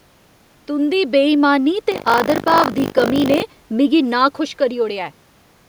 तुं'दी बेईमानी ते आदरभाव दी कमी ने मिगी नाखुश करी ओड़ेआ ऐ।